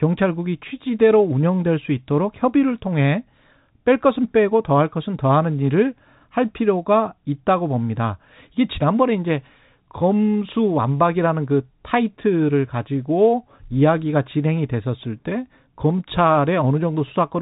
경찰국이 취지대로 운영될 수 있도록 협의를 통해 뺄 것은 빼고 더할 것은 더하는 일을 할 필요가 있다고 봅니다. 이게 지난번에 이제 검수 완박이라는 그 타이틀을 가지고 이야기가 진행이 됐었을 때 검찰에 어느 정도 수사권을